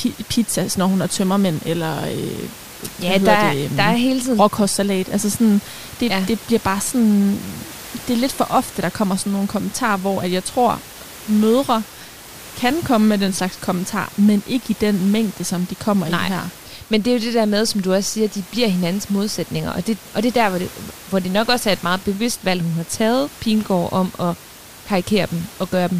pi- altså når hun er tømmermænd, eller øh, ja, der, det, der er øhm, hele tiden... råkostsalat. Altså sådan, det, ja. det bliver bare sådan... Det er lidt for ofte, der kommer sådan nogle kommentarer, hvor at jeg tror, mødre kan komme med den slags kommentar, men ikke i den mængde, som de kommer Nej. i her. Men det er jo det der med, som du også siger, de bliver hinandens modsætninger, og det, og det er der, hvor det, hvor det nok også er et meget bevidst valg, hun har taget, Pilgaard, om at karikere dem og gøre dem